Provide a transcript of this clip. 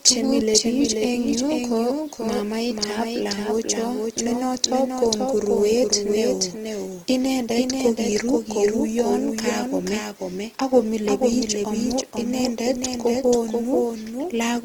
Tugukche mile biich en yu ko mamaitab lagocho ne noto ko inguruet neo. Inendet ko kiru kuoyon kakome ak komilebich amu inendet kokonu